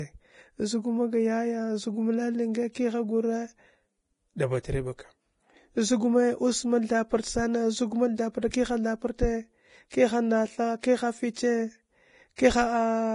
zug ma ga yaya zug ma lalinge kiha gure da batri baka zug me ousma ɗa thapart sana zugma da thapart kiha dgthaparte kiha ndaatha kiha fiche kiha